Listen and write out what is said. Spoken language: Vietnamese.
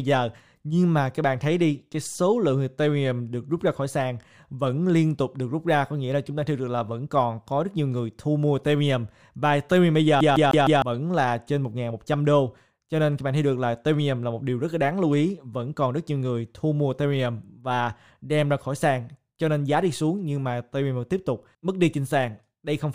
giờ nhưng mà các bạn thấy đi cái số lượng Ethereum được rút ra khỏi sàn vẫn liên tục được rút ra có nghĩa là chúng ta thấy được là vẫn còn có rất nhiều người thu mua Ethereum và Ethereum bây giờ vẫn là trên 1.100 đô cho nên các bạn thấy được là Ethereum là một điều rất đáng lưu ý vẫn còn rất nhiều người thu mua Ethereum và đem ra khỏi sàn cho nên giá đi xuống nhưng mà TVM tiếp tục mất đi trên sàn đây không